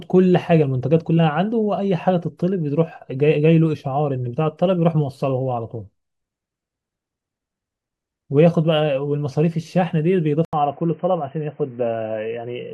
كل حاجه المنتجات كلها عنده واي حاجه تطلب يروح جاي, جاي له اشعار ان بتاع الطلب يروح موصله هو على طول وياخد بقى والمصاريف الشحن دي بيضيفها على كل طلب عشان ياخد آه، يعني